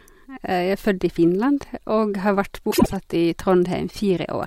Jeg er født i Finland og har vært bosatt i Trondheim fire år.